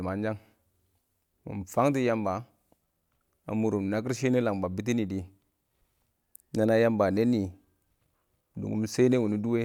nɪmanshang, mɪ fang tɔ Yamba a mʊr nɪn nakɪr shɛnɛ lang ba bɪtɪ nɪ dɪ, nana Yamba a nɛɛn nɪ dʊngʊm shɛnɛ wɪ nɪ dʊwɛ